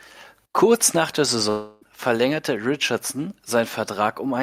Kurz nach der Saison verlängerte Richardson seinen Vertrag um ein